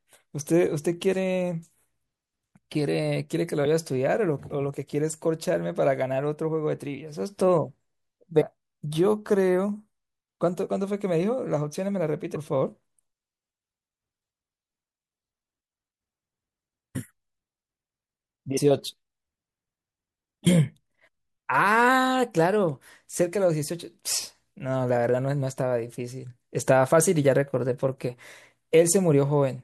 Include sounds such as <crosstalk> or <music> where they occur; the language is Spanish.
usted, usted quiere, quiere, quiere que lo ayude a estudiar o lo, o lo que quiere es corcharme para ganar otro juego de trivia? Eso es todo. Venga, yo creo. ¿Cuánto, cuánto fue que me dijo? Las opciones me las repite, por favor. dieciocho <clears throat> Ah, claro, cerca de los 18 Ps, No, la verdad no, no estaba difícil. Estaba fácil y ya recordé por qué. Él se murió joven